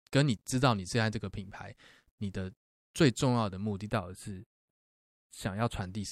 跟你知道你现在这个品牌，你的最重要的目的到底是想要传递什